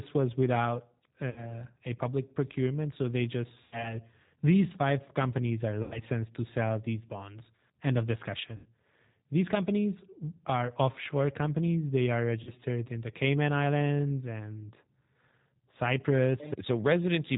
This was without a public procurement, so they just these five companies are licensed to sell these bonds. End of discussion. These companies are offshore companies. They are registered in the Cayman Islands and Cyprus. So residency